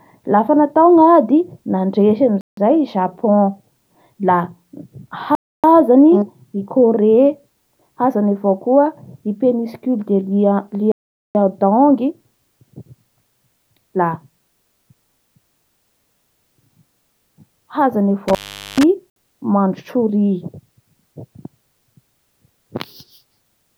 any misy anizao tsounami zao matetitiky misy avao koa ny agny ny inondation, da misy fipoahan'ny volcan avao ny any.